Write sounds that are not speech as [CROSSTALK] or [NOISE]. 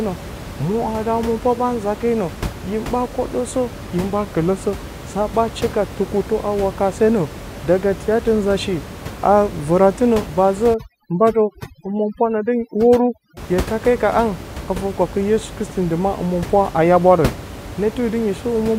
mwoha da həmɨnpwa ɓaa nza kenə, hin ɓaa kwoɗəsə, hin ɓaa kɨləsə. sa ɓaa shi ka tukuttə a waka senə [UNINTELLIGIBLE] nza a shi, a vɨratɨnə baa zə mbatə, həmɨnpwa, na dɨ nyi, w'oru hye take ka hangɨn, a vorkwakɨ yesu kristi ndɨ maa həmɨnpwa a yaɓwarən, hɨne tuwi dɨ nyisu, həmɨnpwa